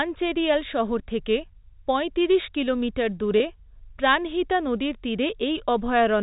মানচেরিয়াল শহর থেকে পঁয়তিরিশ কিলোমিটার দূরে প্রাণহিতা নদীর তীরে এই অভয়ারণ্য।